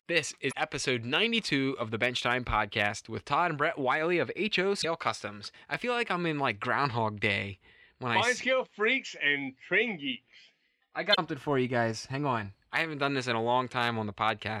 This is episode 92 of the Bench Time Podcast with Todd and Brett Wiley of HO Scale Customs. I feel like I'm in like Groundhog Day when fine I. Fine scale freaks and train geeks. I got something for you guys. Hang on. I haven't done this in a long time on the podcast.